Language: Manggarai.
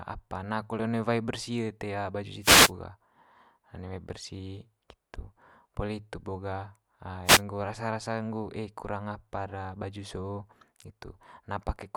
apa na kole one wae bersi lite baju situ bo ga, one wae bersi nggitu. Poli itu bo ga eme nggo rasa rasa nggo eh kurang apa'r baju so nggitu na pake